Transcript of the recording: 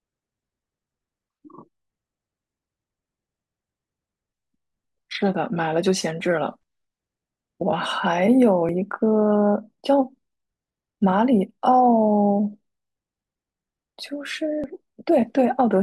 是的，买了就闲置了。我还有一个叫马里奥，就是对对，奥德